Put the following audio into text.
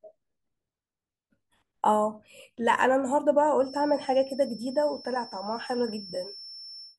اه لا انا النهارده بقى قلت اعمل حاجه كده جديده وطلع طعمها حلو جدا